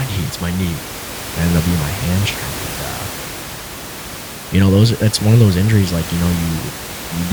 knee, it's my knee. It ended up being my hamstring. And, uh, you know, those, that's one of those injuries, like, you know, you, you do